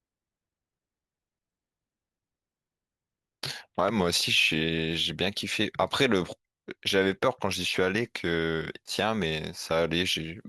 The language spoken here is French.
Ouais, moi aussi, j'ai j'ai bien kiffé. Après, le, pro- j'avais peur quand j'y suis allé que anciens, mais ça allait. j'ai-